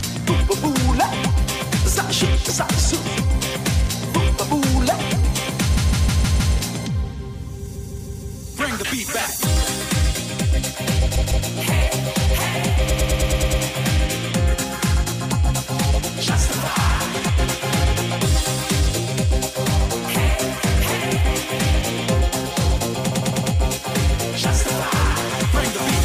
Boop boo boo la